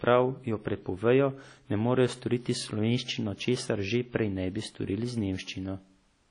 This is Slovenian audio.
čeprav jo prepovejo, ne morejo storiti s slovenščino, česar že ne bi prej storili z nemščino.